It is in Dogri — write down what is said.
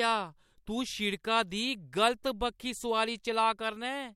तूं शिड़का दी गलत बक्खी सोआरी चलाऽ करना ऐं।